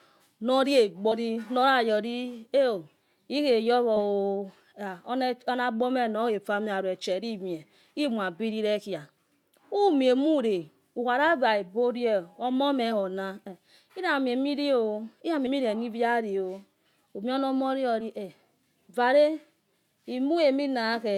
noua egboli nareyo uikwyowo o. ona agbomhe na okhe fuaa mewa lo. echolimio. imabirirokhia. umuo mule, ukharawa ebolie emor mekhono ikhimiamolo o. iyamiamireni iuia le o. umie omor lie onu uaro emua mina